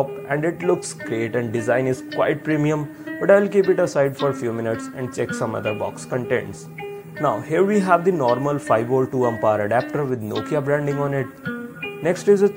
and it looks great and design is quite premium but I will keep it aside for few minutes and check some other box contents. Now here we have the normal 5 volt 2 ampere adapter with Nokia branding on it. Next is a